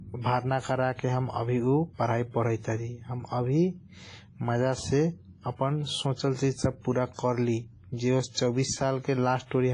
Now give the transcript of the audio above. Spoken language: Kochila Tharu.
वरना करके अवि हम । हम आवी मज़ा से अपना सोचल चीज वी पूरा कर्ली ज होस चौबीस साल के लस्त ओरई